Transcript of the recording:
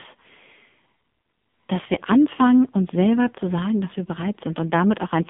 ist, dass wir anfangen, uns selber zu sagen, dass wir bereit sind und damit auch ein